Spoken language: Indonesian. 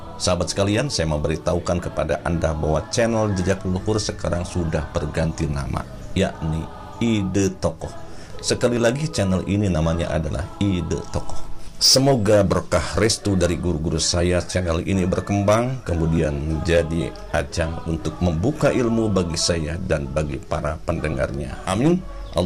Sahabat sekalian, saya memberitahukan kepada Anda bahwa channel Jejak Luhur sekarang sudah berganti nama, yakni Ide Tokoh. Sekali lagi channel ini namanya adalah Ide Tokoh. Semoga berkah restu dari guru-guru saya channel ini berkembang kemudian menjadi ajang untuk membuka ilmu bagi saya dan bagi para pendengarnya. Amin.